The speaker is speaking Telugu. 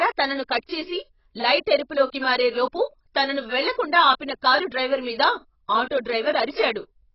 తనను కట్ చేసి, లైట్ ఎరుపులోకి మారే లోపు తనను వెళ్లకుండా ఆపిన కారు డ్రైవర్ మీద ఆటో డ్రైవర్ అరిచాడు.